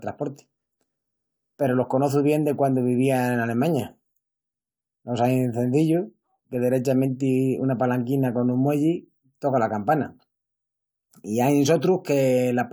trasporti. Peru los conoçu bien de quandu vivía en Alemaña. Los ain cenzillus, que derechamenti una palanquina con un muelli, toca la campana. I ain sotrus que la